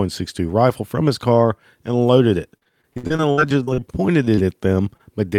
7.62 rifle from his car and loaded it. He then allegedly pointed it at them but didn't